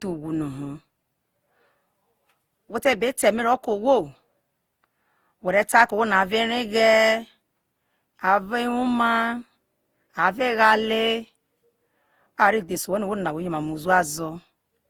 thu wu noho we te eme ro ko owho we re ta ro ke owho na a vo ereghe aro ewoma avo aghale aro dhese owhe no owho nana o biye emamo uzuazu